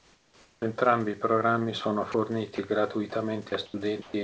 Entrambi i programmi sono forniti gratuitamente a studenti e